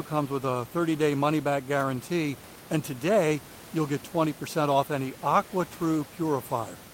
comes with a 30 day money back guarantee, and today you'll get 20% off any AquaTrue purifier.